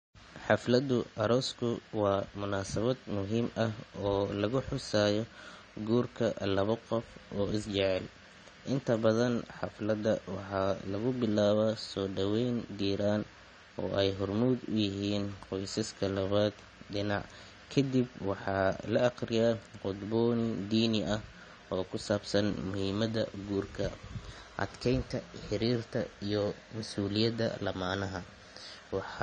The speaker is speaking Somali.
Xafladu arosku wa munasabad muhim ahh oo laguxusayo gurka laba qof oo isjecel, inta badhan xaflada waxa lagubilaba sodaweyn diran oo ey hormud uyihin qoysaska labadha dinac, kadib waxa laaqriya qudbo dini ahh oo kusabsan muhimada gurka, adkeynta xirirka iyo masuliyada gurka lamanah, waxa